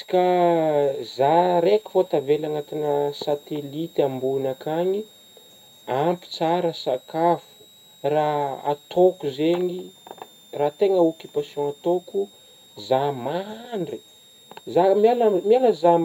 ka a zah raiky fô tavela anatigna satelity ambogny akagny, ampy tsara sakafo raha ataoko zegny raha tegna occupation ataoka zah maaandry zah miala miala zah